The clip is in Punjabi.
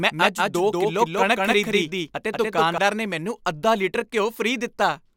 ਮੈਂ ਅੱਜ ਦੋ ਕਿਲੋ ਕਣਕ ਖ਼ਰੀਦੀ ਅਤੇ ਦੁਕਾਨਦਾਰ ਨੇ ਮੈਨੂੰ ਅੱਧਾ ਲੀਟਰ ਘਿਓ ਫ੍ਰੀ ਦਿੱਤਾ